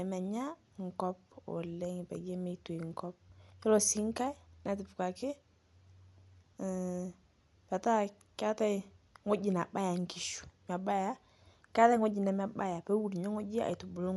menyaa nkop oleng peiye meitoo nkop. Iyeloo sii nkaai netipikaki ee petaa keetai ng'oji nabaya nkishuu mebayaa, keetai ng'oji nemebaya pee wuun enia ng'oji aitubuluu